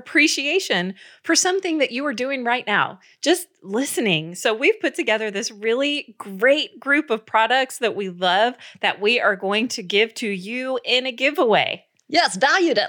appreciation for something that you are doing right now, just listening. So, we've put together this really great group of products that we love that we are going to give to you in a giveaway. Yes, valued at